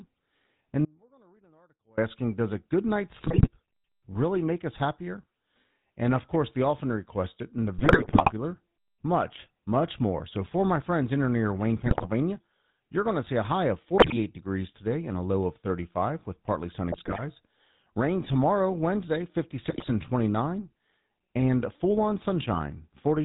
and asking does a good night's sleep really make us happier? And of course, the often requested and the very popular much, much more. So, for my friends in or near Wayne, Pennsylvania, you're going to see a high of 48 degrees today and a low of 35 with partly sunny skies. Rain tomorrow, Wednesday, 56 and 29, and full on sunshine, 42